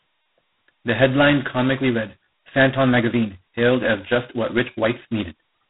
The headline comically read Sandton magazine hailed as just what rich whites need.